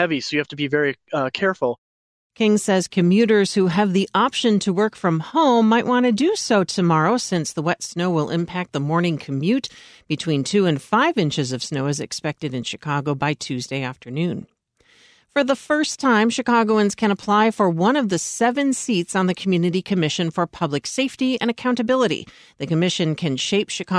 heavy, so you have to be very uh, careful. King says commuters who have the option to work from home might want to do so tomorrow since the wet snow will impact the morning commute. Between two and five inches of snow is expected in Chicago by Tuesday afternoon. For the first time, Chicagoans can apply for one of the seven seats on the Community Commission for Public Safety and Accountability. The commission can shape Chicago